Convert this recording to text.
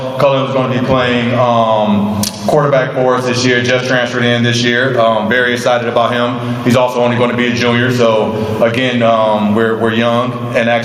Cullen was going to be playing um, quarterback for us this year, just transferred in this year. Um, very excited about him. He's also only going to be a junior, so again, we're, we're young. And